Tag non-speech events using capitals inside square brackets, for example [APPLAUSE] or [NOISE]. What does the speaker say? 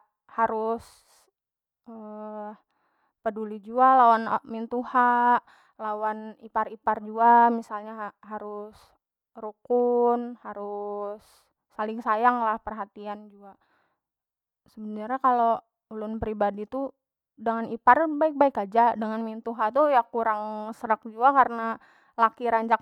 harus [HESITATION] peduli jua lawan mintuha lawan ipar- ipar jua misalnya [HESITATION] harus rukun harus saling sayang lah perhatian jua [UNINTELLIGIBLE] kalo ulun pribadi tu dengan ipar baik baik aja dengan mintuha tu ya kurang srek jua karna laki rancak